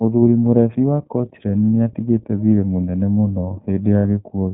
Mũthuri mũrebi wa Cochrane niatigite thire mũnene mũno hindi ya gikuo